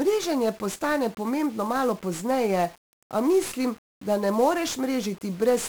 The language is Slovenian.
Mreženje postane pomembno malo pozneje, a mislim, da ne moreš mrežiti brez